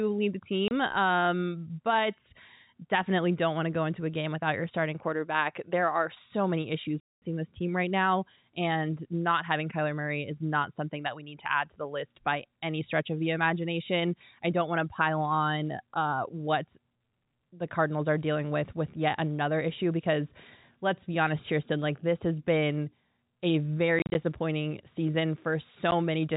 lead the team. Um, but definitely don't want to go into a game without your starting quarterback. There are so many issues facing this team right now, and not having Kyler Murray is not something that we need to add to the list by any stretch of the imagination. I don't want to pile on uh, what the Cardinals are dealing with with yet another issue because let's be honest, Chierstin, like this has been a very disappointing season for so many